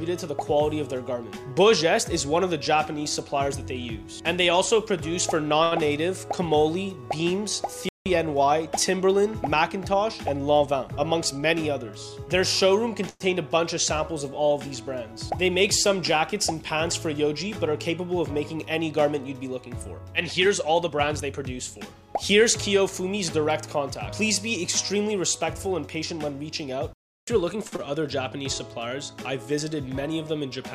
to the quality of their garment. Bojest is one of the Japanese suppliers that they use. And they also produce for Non-Native, Comoli, Beams, Theory NY, Timberland, Mackintosh, and Lanvin, amongst many others. Their showroom contained a bunch of samples of all of these brands. They make some jackets and pants for Yoji, but are capable of making any garment you'd be looking for. And here's all the brands they produce for. Here's Fumi's direct contact. Please be extremely respectful and patient when reaching out. you're looking for other Japanese suppliers, I visited many of them in Japan